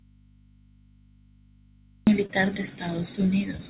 militar de Estados Unidos.